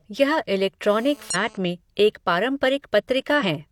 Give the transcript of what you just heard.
यह electronic format में एक पारंपरिक पत्रिका हैं